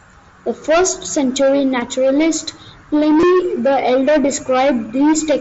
The first-century naturalist Pliny the Elder described these